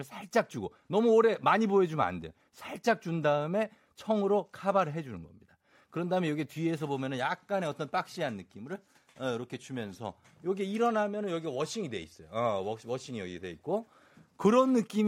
살짝 주고 너무 오래 많이 보여주면 안 돼요. 살짝 준 다음에 청으로 카바를 해주는 겁니다. 그런 다음에 여기 뒤에서 보면은 약간의 어떤 박시한 느낌을 어, 이렇게 주면서 여기 일어나면은 여기 워싱이 돼 있어요. 어, 워싱이 여기 돼 있고 그런 느낌이